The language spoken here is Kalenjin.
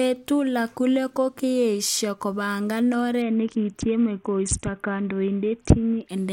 Fetullah Gulen kokoeshia kopanga oret nakityeme keistoo kandoindet Tyyip Erdogan.